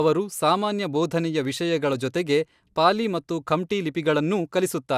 ಅವರು ಸಾಮಾನ್ಯ ಬೋಧನೆಯ ವಿಷಯಗಳ ಜೊತೆಗೆ ಪಾಲಿ ಮತ್ತು ಖಮ್ಟಿ ಲಿಪಿಗಳನ್ನೂ ಕಲಿಸುತ್ತಾರೆ.